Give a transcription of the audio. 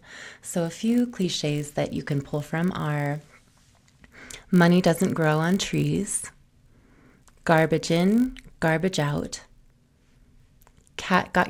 So, a few cliches that you can pull from are money doesn't grow on trees, garbage in, garbage out, cat got